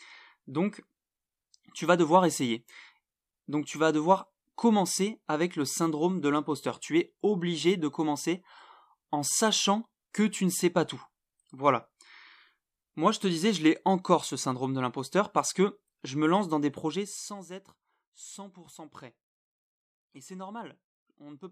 Donc, tu vas devoir essayer. Donc, tu vas devoir commencer avec le syndrome de l'imposteur. Tu es obligé de commencer en sachant que tu ne sais pas tout. Voilà. Moi, je te disais, je l'ai encore ce syndrome de l'imposteur parce que je me lance dans des projets sans être 100% prêt. Et c'est normal. On ne peut